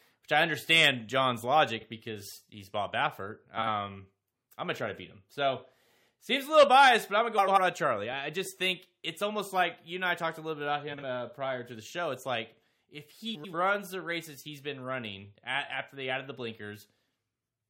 which I understand John's logic because he's Bob Baffert. Um, I'm gonna try to beat him. So seems a little biased, but I'm gonna go Hot Rod Charlie. I, I just think it's almost like you and I talked a little bit about him uh, prior to the show. It's like if he runs the races he's been running at, after they added the blinkers,